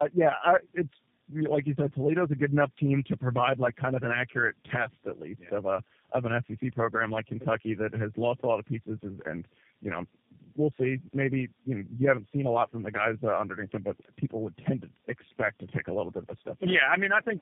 yeah, I, it's like you said, Toledo's a good enough team to provide like kind of an accurate test at least yeah. of a of an SEC program like Kentucky that has lost a lot of pieces and you know we'll see. Maybe you know you haven't seen a lot from the guys uh, underneath them, but people would tend to expect to take a little bit of a step back. Yeah, I mean, I think